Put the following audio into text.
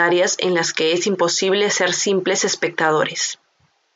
en las que es imposible ser simples espectadores.